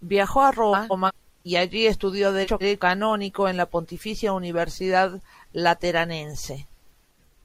Viajó a Roma, y allí estudió Derecho Canónico en la Pontificia Universidad Lateranense.